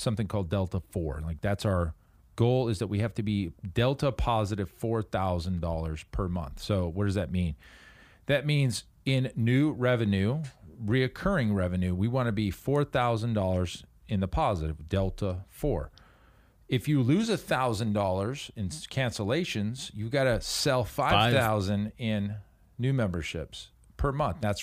something called Delta Four. Like that's our goal is that we have to be Delta positive four thousand dollars per month. So what does that mean? That means in new revenue, reoccurring revenue, we want to be four thousand dollars in the positive, Delta Four if you lose a thousand dollars in cancellations, you have got to sell five thousand in new memberships per month. That's